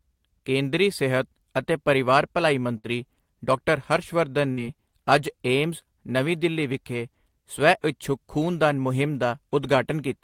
ਕੇਂਦਰੀ ਸਿਹਤ ਅਤੇ ਪਰਿਵਾਰ ਭਲਾਈ ਮੰਤਰੀ, ਡਾ. ਹਰਸ਼ ਵਰਧਨ ਨੇ ਅੱਜ ਏਮਸ, ਨਵੀਂ ਦਿੱਲੀ ਵਿਖੇ ਸਵੈਇਛੁੱਕ ਖੂਨ ਦਾਨ ਮੁਹਿੰਮ ਦਾ ਉਦਘਾਟਨ ਕੀਤਾ।